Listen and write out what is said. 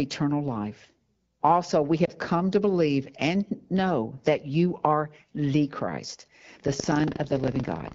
eternal life. Also, we have come to believe and know that you are the Christ, the Son of the living God